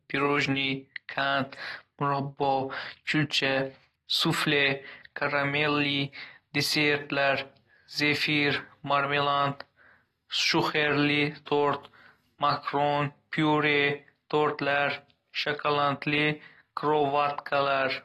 pirojnoe, qand, murabbo, kulcha, sufle, karamelli desertlar, zefir, marmelad, shuherli tort, makaron, pyure tortlar, shokoladli krovatkalar.